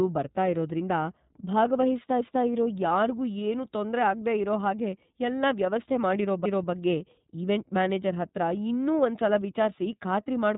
ಬರ್ತಾ ಇರೋದ್ರಿಂದ, ಭಾಗವಹಿಸ್ತಾ ಇರೋ ಯಾರ್ಗೂ ಏನೂ ತೊಂದ್ರೆ ಆಗ್ದೇ ಇರೋ ಹಾಗೆ ಎಲ್ಲ ವ್ಯವಸ್ಥೆ ಮಾಡಿರೋ ಬಗ್ಗೆ ಇವೆಂಟ್‌ ಮ್ಯಾನೇಜರ್‌ ಹತ್ರ ಇನ್ನೂ ಒಂದ್ಸಲ ವಿಚಾರ್ಸಿ ಖಾತ್ರಿ